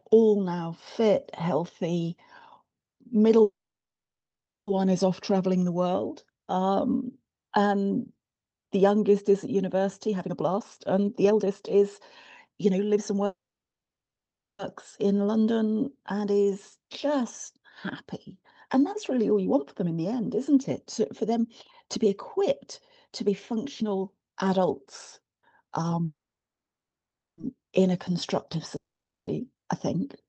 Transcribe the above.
all now fit, healthy Middle one is off traveling the world. Um, and the youngest is at university having a blast. And the eldest is, you know, lives and works in London and is just happy. And that's really all you want for them in the end, isn't it? For them to be equipped to be functional adults um, in a constructive society, I think.